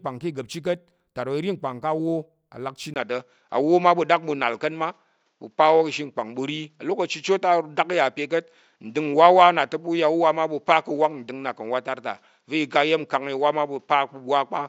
ngkpang ka̱ ikgapchi ka̱t utarok iri ngkpang ka̱ awo a lakchi na ta̱, awo mma ɓu ɗak ɓu nal ka̱t ma ɓu pa awo ka̱ ashe ngkpang ɓu ri alokaci chi e adak ya pe ka̱t ndəng nwa wa nna ta̱ pa̱ wa mma ɓu pa ka̱ awang va̱ ta ko oga iya̱mkang va̱ i wa mma ɓu wa kpa